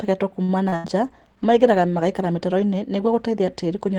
mategetwo kuma na nja maingĩraga magaikara mĩtaroinĩ nĩguo gũteithia tĩĩri kũnyua